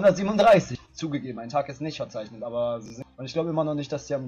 737. Zugegeben, ein Tag ist nicht verzeichnet, aber sie sind Und ich glaube immer noch nicht, dass sie am